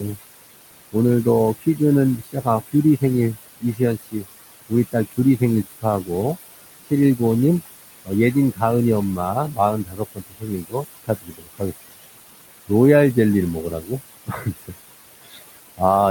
오늘도 퀴즈는 시작한 아, 규리 생일 이수연 씨 우리 딸 규리 생일 축하하고 7195님 어, 예진 가은이 엄마 45번째 생일도 축하드리도록 하겠습니다. 로얄 젤리를 먹으라고? 아,